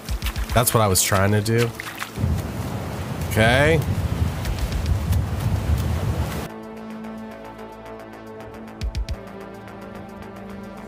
That's what I was trying to do. Okay.